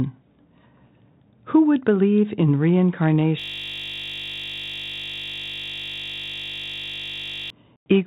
Who would believe in reincarnation